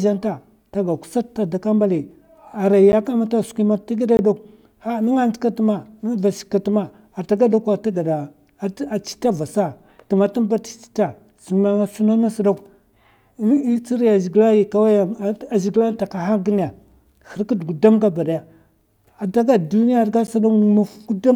zhèn ta, taga kusat ta daka mbali arai ya kamata skwi man ta gèdè dok. a nènga nt kat ma, va shik kat ma ata ga dakwa tagada ata gada chita vasa tma tma ba ta chita skwi man nga suna ngas dok, ts'riya zhègil aya dok a zhègilan takahan gina hr'kad gudam gabadaya, a ta gad duniya ta gad sdok ng mafa gudam